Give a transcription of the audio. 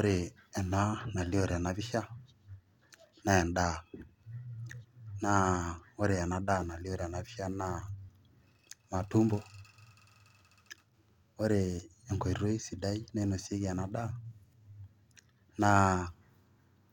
Kore ena nalio tenapisha, nendaa. Naa ore enadaa nalio tenapisha naa matumbo, ore enkoitoi sidai nainosieki enadaa, naa